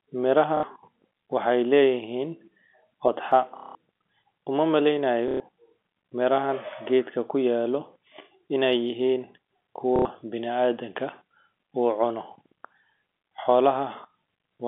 ,miraha waxeey leeyihin odxa ,uma maleynaayi mirahan geedka kuyaalo ineey yihiin kuwa bini adamka uu cuno ,xoolaha